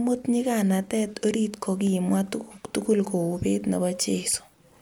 nyikanet orit ko kimwa tukuk tugul kou bet ne bo jeso